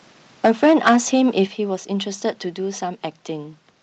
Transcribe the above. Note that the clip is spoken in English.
a friend asked him if he was interested to do some acting